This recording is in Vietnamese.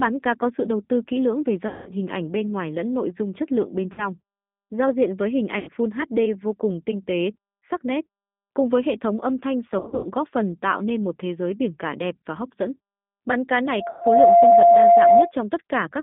bắn cá có sự đầu tư kỹ lưỡng về giao hình ảnh bên ngoài lẫn nội dung chất lượng bên Giao diện với hình ảnh Full HD vô cùng tinh tế, sắc nét, cùng với hệ thống âm thanh sống động góp phần tạo nên một thế giới biển cả đẹp và hấp dẫn. Bắn cá này có số lượng sinh vật đa dạng nhất trong tất cả các